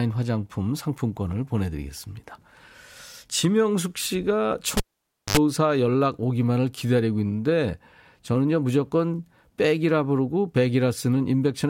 화장품 상품권을 보내드리겠습니다. 지명숙 씨가 조사 연락 오기만을 기다리고 있는데 저는요 무조건 백이라 부르고 백이라 쓰는 인백천의